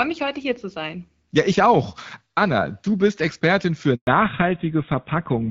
mich, heute hier zu sein. Ja, ich auch. Anna, du bist Expertin für nachhaltige Verpackung